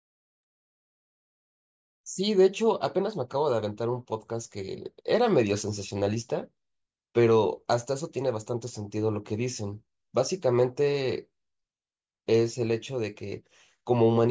Sí, de hecho, apenas me acabo de aventar un podcast que era medio sensacionalista, pero hasta eso tiene bastante sentido lo que dicen. Básicamente es el hecho de que como